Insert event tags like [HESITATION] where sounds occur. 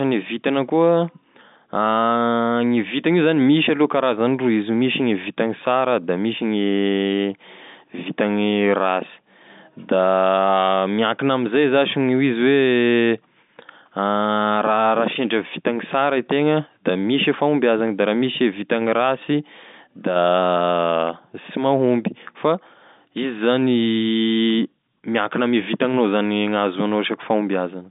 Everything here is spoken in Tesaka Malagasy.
asane vintana koa, [HESITATION] gne vintana io zany misy aloha karazany roy izy io, misy gne vintany sara da misy gne vintany rasy da miankina amizay zash no izy hoe [HESITATION] raha raha sendra vintany sara itegna da misy e fahombiazana, raha misy e vintany rasy da sy mahomby fa izy zany miankiny ame vintaninao zao gn'ahazoanao resaky fahombiaza.